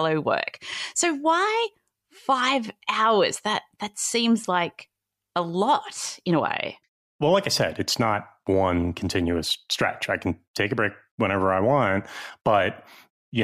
work. So why five hours? That that seems like a lot in a way. Well, like I said, it's not one continuous stretch. I can take a break whenever I want, but you